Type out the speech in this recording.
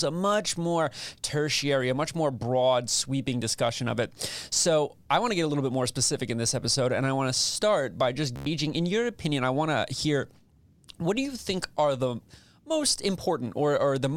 a much more tertiary a much more broad sweeping discussion of it so i want to get a little bit more specific in this episode and i want to start by just gauging in your opinion i want to hear what do you think are the most important or, or the